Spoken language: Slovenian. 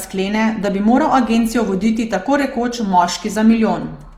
sklene, da bi moral agencijo voditi tako rekoč moški za milijon.